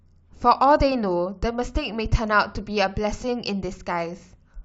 for all they know the mistake may turn out to be a blessing in disguise